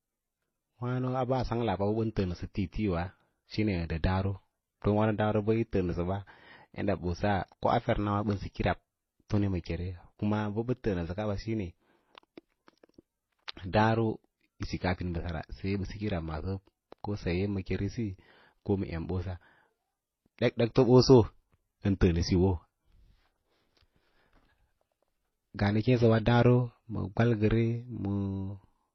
Wâno bəa sangla bə yìn təə səsə tii tii ba ndə dǎǎro, don wâno ɗǎǎro bə yim təə nə ba yadda ɓosa kos fernawâ ɓən siki rab tone ma kere and bən təənəsə ba shine don dǎǎro yi sikas fin bəsa dai ɓə siki rab tome ma ke ma saye tone ma kere əntəə nə siyo ngaa nə kêêbəwa dǎǎro ma gwalgere